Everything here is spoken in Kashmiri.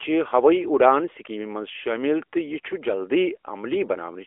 چھ ہوٲیی اڈان سکیٖمہِ منٛز شٲمِل تہٕ یہِ چھُ جلدی عملی بناونٕچ